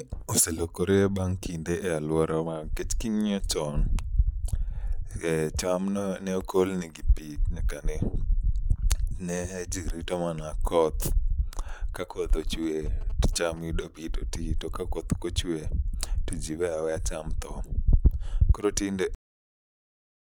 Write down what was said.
oselokre bang' kinde e alworawa nikech king'iyo chon, e chamno ne ok olne gi pi nyaka ne, ne ji rito mana koth. Ka koth ochwe to cham yudo pi to ti, to ka koth okochwe to ji we aweya cham tho. Koro tinde